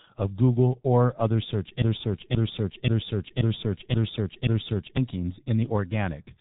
of Google or other search rankings in the organic,